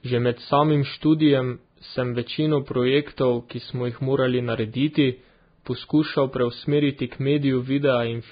Že med samim študijem sem večino projektov, ki smo jih morali narediti, poskušal preusmeriti k mediju videa in